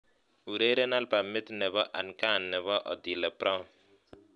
Ureren albamit nebo angkan nebo Otile Brown